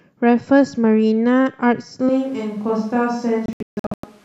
Raffles Marina Arts Link and Costa Sands Resort